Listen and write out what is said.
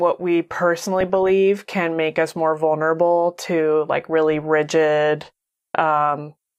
what we personally believe can make us more vulnerable to like really rigid um,